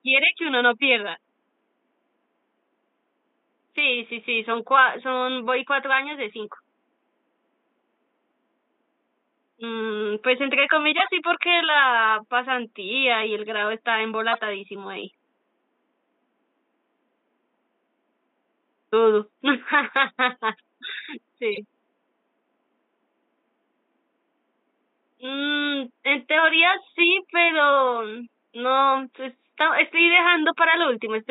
quiere que uno no pierda. Sí, sí, sí, son cua- son, voy cuatro años de cinco. Mm, pues entre comillas, sí, porque la pasantía y el grado está embolatadísimo ahí. Todo. Sí. Mm, en teoría sí, pero no, pues está- estoy dejando para lo último,